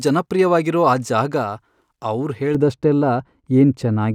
ಜನಪ್ರಿಯ್ವಾಗಿರೋ ಆ ಜಾಗ ಅವ್ರ್ ಹೇಳ್ದಷ್ಟೆಲ್ಲ ಏನ್ ಚೆನ್ನಾಗೇ